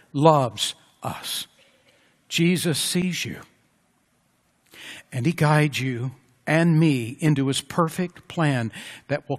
loves us. Jesus sees you and He guides you and me into His perfect plan that will